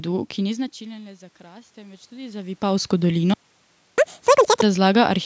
zidu, ki ni značilen le za Kras, temveč tudi za Vipavsko dolino, svoj koncept razlaga